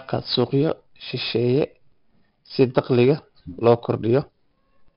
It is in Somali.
saarkaaga suuqyo shisheeye si dakhliga loo kordhiyo.